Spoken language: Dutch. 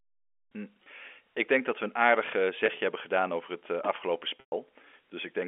Hm. Ik denk dat we een aardig zegje hebben gedaan over het eh, afgelopen spel. Dus ik denk